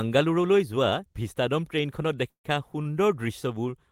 মাংগালুৰুলৈ যোৱা ভিষ্টাড'ম ট্ৰেইনত দেখা সুন্দৰ দৃশ্যবোৰ